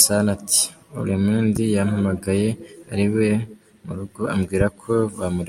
Nsana ati “Olomide yampamagaye ari iwe mu rugo ambwira ko